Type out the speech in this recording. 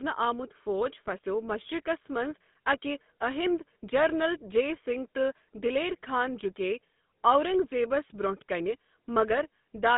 آمت فوج پھسٮ۪و مشرقس منٛز اکہ أۂنٛدۍ جرنیل جئے سنگھ تہٕ دلیر خان جكییہِ اورنگ زیبس بروونٛٹھ کٔنہِ مگر